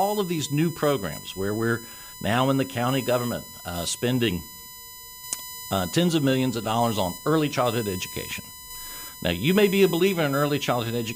all of these new programs where we're now in the county government uh, spending uh, tens of millions of dollars on early childhood education, now, you may be a believer in early childhood